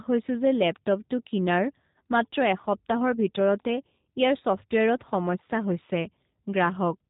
হৈছো যে লেপটপটো কিনাৰ মাত্ৰ এসপ্তাহৰ ভিতৰতে ইয়াৰ ছফটৱেৰত সমস্যা হৈছে গ্ৰাহক